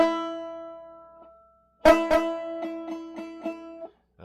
uh,